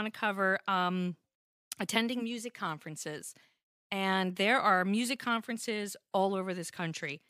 to cover um, attending music conferences, and there are music conferences all over this country,